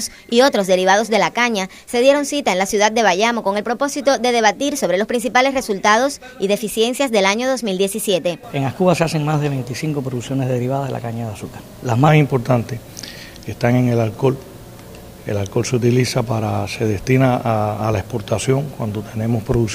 y otros derivados de la caña se dieron cita en la ciudad de Bayamo con el propósito de debatir sobre los principales resultados y deficiencias del año 2017. En Ascuba se hacen más de 25 producciones derivadas de la caña de azúcar. Las más importantes están en el alcohol. El alcohol se utiliza para, se destina a, a la exportación cuando tenemos producciones